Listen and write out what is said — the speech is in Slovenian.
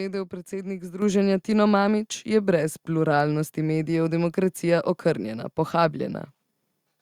navedel predsednik združenja Tino Mamić, je brez pluralnosti medijev demokracija okrnjena, pohabljena.